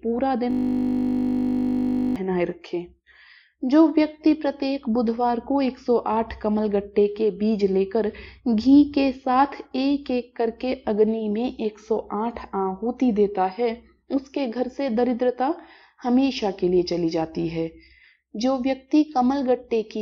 पूरा दिन पहनाए रखें जो व्यक्ति प्रत्येक बुधवार को 108 कमल गट्टे के बीज लेकर घी के साथ एक एक करके अग्नि में 108 आहुति देता है उसके घर से दरिद्रता हमेशा के लिए चली जाती है जो व्यक्ति कमल गट्टे की